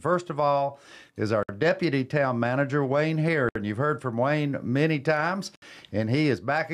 first of all, is our deputy town manager, Wayne Herron. And you've heard from Wayne many times, and he is back